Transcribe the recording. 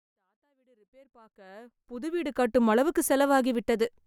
தாத்தா வீடு ரிப்பேர் பாக்க புது வீடு கட்டும் அளவுக்கு செலவு ஆகிவிட்டது.